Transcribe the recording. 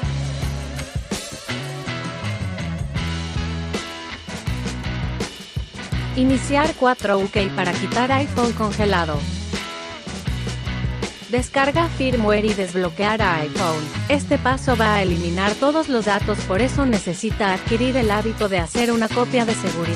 Iniciar 4UK para quitar iPhone congelado. Descarga firmware y desbloquear a iPhone. Este paso va a eliminar todos los datos, por eso necesita adquirir el hábito de hacer una copia de seguridad